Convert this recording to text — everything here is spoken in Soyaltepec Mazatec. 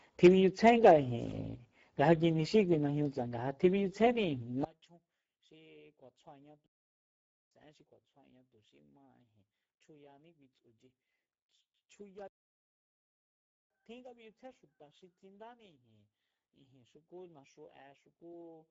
tjinbinchyutsjaenga ijin nga ja kinixi kui najñu tsanga ja tjimichitsjaeni nachun xi kjua tsjuaña asen'e xi kjuatsjuaña tuxi ma chjuyanín kui tsuchi chjuya tjin nga michyitsjae xuta xi tsindáni ijin- ijin xuku naxu'e xuku